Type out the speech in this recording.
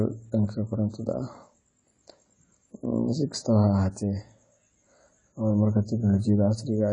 dhanka korontada ah. Si kastaba ha ahaatee, horumarka tiknoolajiyada casriga ah